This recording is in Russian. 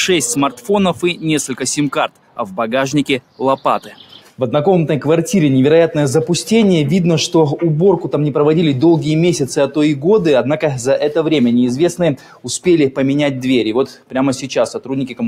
6 смартфонов и несколько сим-карт, а в багажнике – лопаты. В однокомнатной квартире невероятное запустение. Видно, что уборку там не проводили долгие месяцы, а то и годы. Однако за это время неизвестные успели поменять двери. Вот прямо сейчас сотрудники